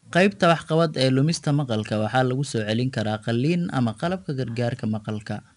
Qaybta wax qabad ee lumista maqalka waxaa lagu soo celin karaa qalliin ama qalabka gargaarka maqalka.